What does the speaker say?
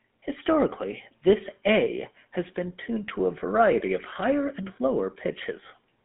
Historically, this A has been tuned to a variety of higher and lower pitches.